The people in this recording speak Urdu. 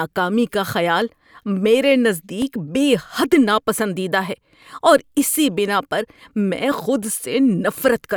ناکامی کا خیال میرے نزدیک بے حد ناپسندیدہ ہے اور اسی بنا پر میں خود سے نفرت